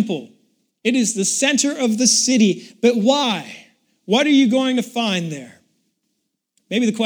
It is the center of the city. But why? What are you going to find there? Maybe the